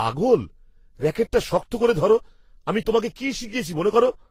পাগল! র‍্যাকেটটা শক্ত করে ধরো। আমি তোমাকে কি শিখিয়েছি মনে করো।